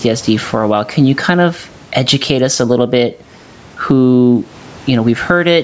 PTSD for a while. Can you kind of educate us a little bit? Who, you know, we've heard it.